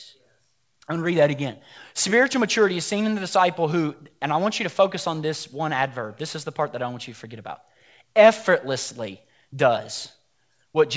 I'm going to read that again. Spiritual maturity is seen in the disciple who, and I want you to focus on this one adverb. This is the part that I want you to forget about. Effortlessly does what